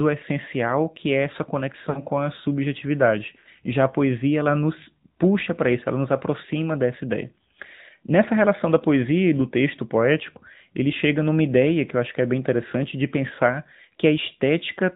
essencial que é essa conexão com a subjetividade. Já a poesia ela nos puxa para isso, ela nos aproxima dessa ideia. Nessa relação da poesia e do texto poético, ele chega numa ideia que eu acho que é bem interessante de pensar que a estética